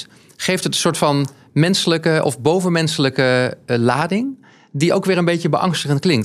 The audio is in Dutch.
geeft het een soort van menselijke of bovenmenselijke eh, lading, die ook weer een beetje beangstigend klinkt.